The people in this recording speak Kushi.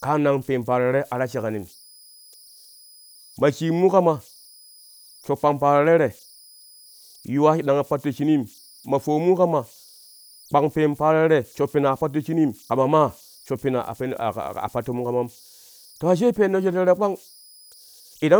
kaanan peen paaro terei ata sheƙanim ma shenmu kama shoppan paaro tere yuwai ɗanga patto shunim ma fowonmu kama kpang peen paaro tere shoppina a palto shunim kama ma shoppina a pattomu kamam to ashe peen nessho tere kpang idan